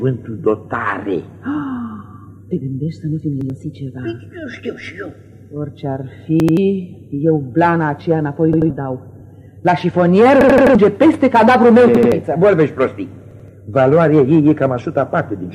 cuvântul dotare. Ah. Te gândești să nu fi mirosit ceva? Păi, nu știu și eu. Orice ar fi, eu blana aceea înapoi nu o dau. La șifonier va ajunge peste cadavrul meu, tăchiță. Vorbești prostii. Valoarea ei e cam asuta parte din ce